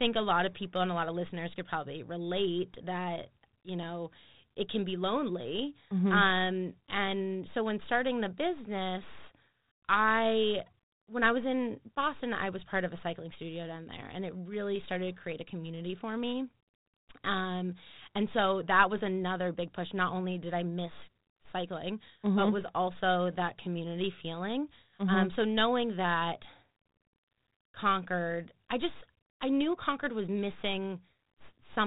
think a lot of people and a lot of listeners could probably relate that, you know, it can be lonely. Mm-hmm. Um, and so when starting the business, I when I was in Boston, I was part of a cycling studio down there, and it really started to create a community for me. Um, and so that was another big push. Not only did I miss cycling, mm-hmm. but was also that community feeling. Um, mm-hmm. Um, so knowing that Concord, I just I knew Concord was missing s-